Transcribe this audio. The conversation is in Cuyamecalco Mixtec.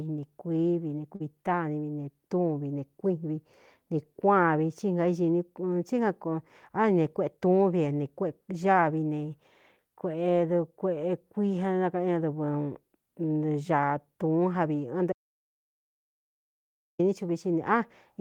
ne kuívi ne kuitání vi ne túvi ne kuíꞌvin ne kuāvin tí ngaíin ts ánine kueꞌe túún vin ne kuñávi ne kuꞌdɨɨ kueꞌekuiaakaꞌan ñadɨvɨñaa tūún javi ɨn chuvi xi nīꞌa